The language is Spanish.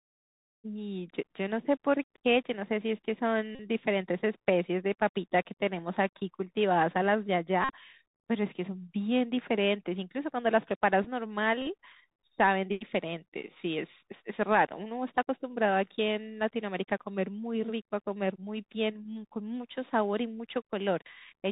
Y yo, yo no sé por qué, yo no sé si es que son diferentes especies de papita que tenemos aquí cultivadas a las de allá pero es que son bien diferentes. Incluso cuando las preparas normal, saben diferentes. Sí, es, es, es raro. Uno está acostumbrado aquí en Latinoamérica a comer muy rico, a comer muy bien, mu- con mucho sabor y mucho color.